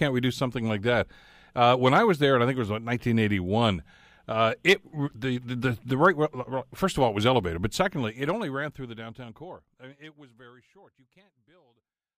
can't we do something like that? Uh, when I was there, and I think it was about 1981, uh, it the, the the right first of all it was elevated, but secondly, it only ran through the downtown core. I mean, it was very short. You can't build